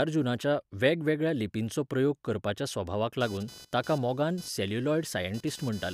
नागार्जुनाच्या, वेगवेगळ्या लिपींचो प्रयोग करपाच्या सभावाक लागून, ताका मोगान सॅल्युलॉयड सायण्टिस्ट म्हण्टाले.